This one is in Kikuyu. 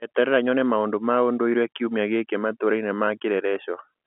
eterera nyone maũndũ ma ũndũire kiumia gĩkĩ matũra-inĩ ma kĩleleshwa